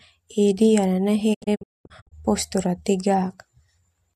E dea na nahele ma postur tegak.